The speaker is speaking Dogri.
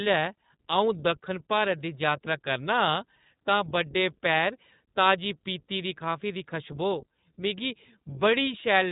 अऊं दक्खन भारत दी यात्रा करना आं तां बड्डे पैह्‌र ताजी पीह्‌ती दी काफी दी कशबोऽ मिगी बड़ी शैल